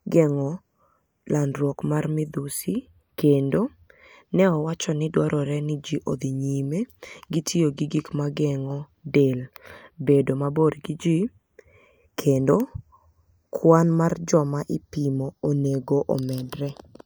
genig'o lanidruok mar midhusi kenido ni e owacho ni dwarore ni ji odhi niyime gi tiyo gi gik ma genig'o del, bedo mabor gi ji, kenido kwani mar joma ipimo oni ego omedre.